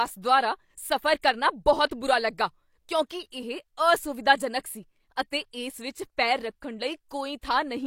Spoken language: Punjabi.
ਬੱਸ ਦੁਆਰਾ ਸਫ਼ਰ ਕਰਨਾ ਬਹੁਤ ਬੁਰਾ ਲੱਗਾ ਕਿਉਂਕਿ ਇਹ ਅਸੁਵਿਧਾਜਨਕ ਸੀ ਅਤੇ ਇਸ ਵਿਚ ਪੈਰ ਰੱਖਣ ਲਈ ਕੋਈ ਥਾਂ ਨਹੀਂ